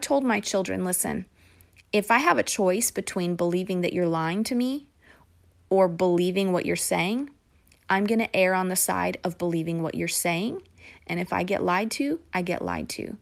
told my children, listen, if I have a choice between believing that you're lying to me or believing what you're saying, I'm going to err on the side of believing what you're saying. And if I get lied to, I get lied to.